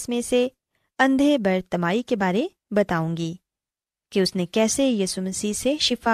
میں سے اندھے برتمائی کے بارے بتاؤں گی کہ اس نے کیسے یسو مسیح سے شفا